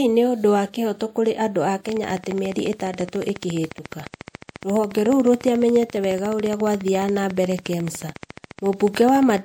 nĩ ũndũ wa kĩhooto kũrĩ andũ a Kenya atĩ mĩeri ĩtandatũ ĩkĩhĩtũka, rũhonge rũu rũtiamenyete wega ũrĩa gwathiaga na mbere Kemsa? mũmbunge wa